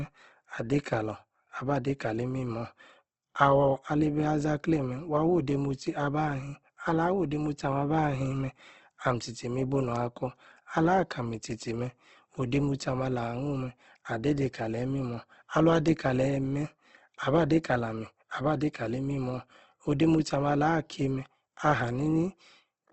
adeī-kalor. abah dei-kalī-ímimor. awor-ali-ba-li-ȝaleim-meh. wawoh demotsi-abah-hím. alah-wo-demotsi-ameh. abahīm-meh. alim tchi-tchi. mi-bunun-akor. alah-kami tchi-tchi-meh. odemotsi-ameh alahnun-meh. adeī-deī-kaleyī imimor. alvan deī-kaleyī-meh. abah geī-kalami. abah-dei-kalī-imimor. odemotsi-ameh alah kim-meh. ahanini.